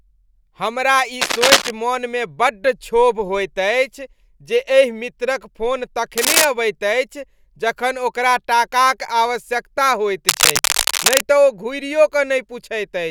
हमरा ई सोचि मनमे बड्ड क्षोभ होइत अछि जे एहि मित्रक फोन तखने अबैत अछि जखन ओकरा टाकाक आवश्यकता होइत छैक नहि तऽ ओ घुरियो कऽ नहि पूछैत